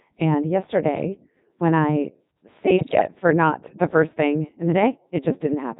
And yesterday, when I saved it for not the first thing in the day, it just didn't